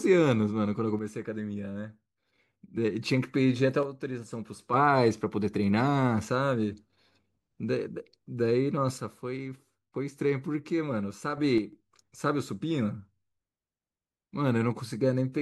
anos, mano, quando eu comecei a academia, né? Eh, Tinha que pedir até autorização pros pais para poder treinar, sabe? Da- da- daí, nossa, foi, foi estranho. Porque, mano, sabe, sabe o supino? Mano, eu não conseguia nem